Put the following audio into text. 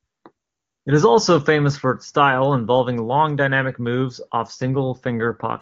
It is also famous for its style, involving long dynamic moves off single-finger